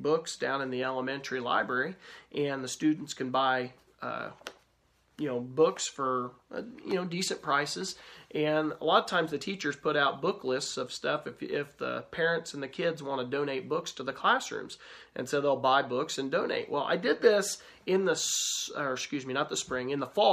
books down in the elementary library, and the students can buy uh, you know books for uh, you know decent prices. And a lot of times the teachers put out book lists of stuff if if the parents and the kids want to donate books to the classrooms, and so they'll buy books and donate. Well, I did this in the or excuse me, not the spring, in the